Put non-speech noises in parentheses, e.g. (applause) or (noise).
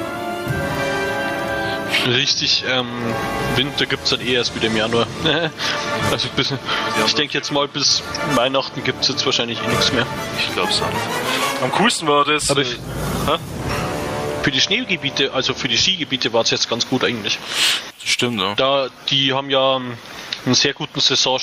Richtig, ähm, Winter es dann eh erst wieder im Januar. (laughs) also bis, ich denke jetzt mal bis Weihnachten gibt es jetzt wahrscheinlich eh nichts mehr. Ich glaub's auch. Am coolsten war das. Aber äh, für die Schneegebiete, also für die Skigebiete war es jetzt ganz gut eigentlich. Stimmt, ja. Da, die haben ja ähm, einen sehr guten Saisonstart